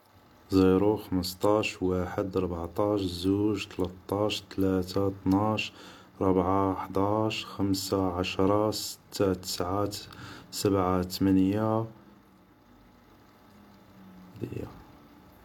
زيرو خمسطاش واحد ربعطاش زوج طلطاش تلات طناش ربع حداش خمس عشر ست تسع سبع تمني ، هادي هي